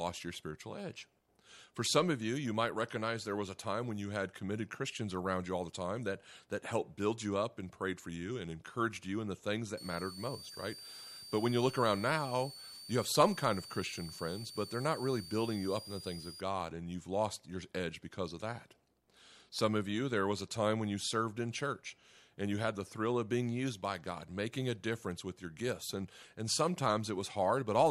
lost your spiritual edge? For some of you, you might recognize there was a time when you had committed Christians around you all the time that, that helped build you up and prayed for you and encouraged you in the things that mattered most, right? But when you look around now, you have some kind of Christian friends, but they're not really building you up in the things of God, and you've lost your edge because of that. Some of you, there was a time when you served in church and you had the thrill of being used by God, making a difference with your gifts. And, and sometimes it was hard, but all